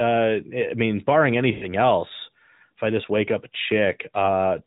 Uh, I mean, barring anything else, if I just wake up a chick, uh,